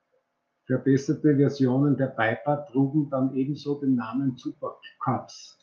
Verbesserte Versionen der Piper trugen dann ebenso den Namen Super Cubs.